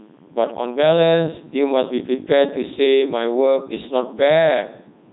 but on balance you must be prepared to say my work is not bad